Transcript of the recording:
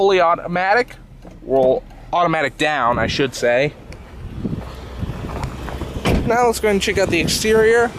fully automatic. Well, automatic down, I should say. Now let's go and check out the exterior.